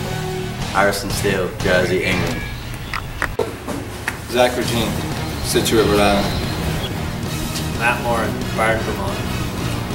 Harrison Steele, Jersey, England. Zach Regine, Scituate, Rhode Island. Matt Moore, Byron, Vermont.